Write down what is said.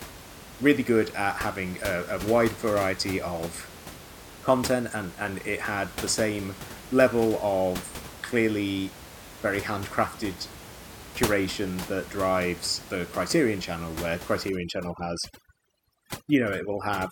really good at having a, a wide variety of content and, and it had the same level of clearly very handcrafted curation that drives the Criterion Channel, where Criterion Channel has, you know, it will have